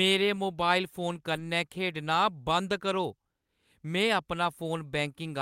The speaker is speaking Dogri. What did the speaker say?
मेरे मोबाइल फोन कन्नै खेढना बंद करो। में अपना फोन बैंकिंग